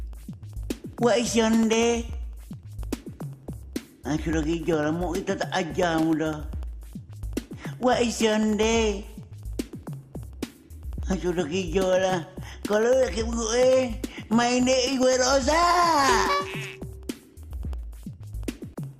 What is your name? Ha, ah, sudah kerja lah. Mok kita tak ajar muda. What is your name? Ah, sudah kerja lah. Kalau nak kibu eh, main dek gue rosa. Ah.